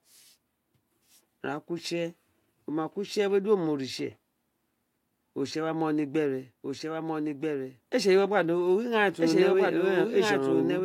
ra ko utse wo ma ko utse we gere do ma oritse oritse wa mi ewo ni gberen ee tsi were owun a gba ni ogho ighaan eren tr o ne ee tsi ọrọn ron ogho